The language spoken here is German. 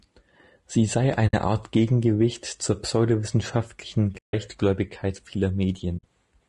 Sie sei eine Art Gegengewicht zur „pseudowissenschaftlichen Leichtgläubigkeit“ vieler Medien.